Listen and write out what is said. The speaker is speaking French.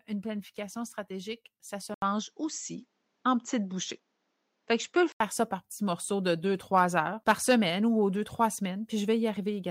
une planification stratégique, ça se mange aussi en petites bouchées. Fait que je peux le faire ça par petits morceaux de 2-3 heures par semaine ou aux 2-3 semaines, puis je vais y arriver